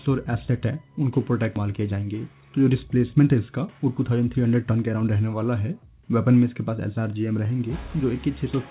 और एसेट है उनको प्रोटेक्ट इस्तेमाल किए जाएंगे तो जो डिस्प्लेसमेंट है इसका वो 2300 टन के अराउंड रहने वाला है वेपन में इसके पास एस रहेंगे जो इक्कीस